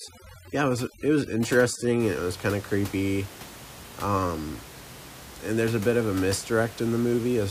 yeah, it was it was interesting and it was kind of creepy. Um, and there's a bit of a misdirect in the movie as